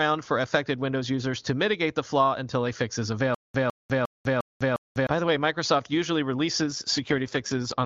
for affected Windows users to mitigate the flaw until a fix is available. By the way, Microsoft usually releases security fixes on